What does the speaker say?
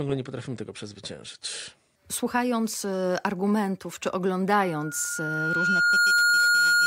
ciągle nie potrafimy tego przezwyciężyć. Słuchając y, argumentów czy oglądając y, różne potyczki słowne